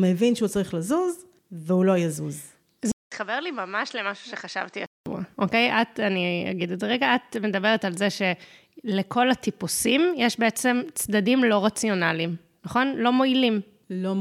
מבין שהוא צריך לזוז והוא לא יזוז. זה מתחבר לי ממש למשהו שחשבתי השבוע, אוקיי? את, אני אגיד את זה רגע, את מדברת על זה שלכל הטיפוסים יש בעצם צדדים לא רציונליים, נכון? לא מועילים. לא